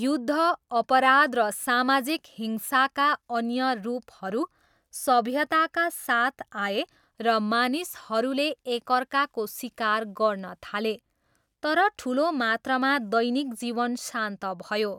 युद्ध, अपराध र सामाजिक हिंसाका अन्य रूपहरू सभ्यताका साथ आए र मानिसहरूले एकअर्काको सिकार गर्न थाले, तर ठुलो मात्रामा दैनिक जीवन शान्त भयो।